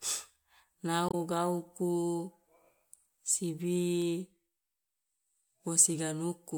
naoko, gauku, sibi, wo siganuku,